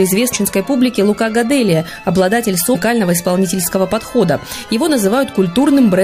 известный сочинской публике Лука Гаделия, обладатель собственного уникального исполнительского подхода. Его называют культурным